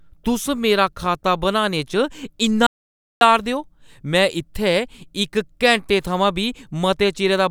तुस मेरा खाता बनाने च इन्ना ला 'रदे ओ? में इत्थै इक घैंटे थमां बी मते चिरै दा